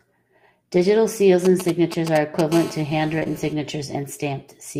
Digital seals and signatures are equivalent to handwritten signatures and stamped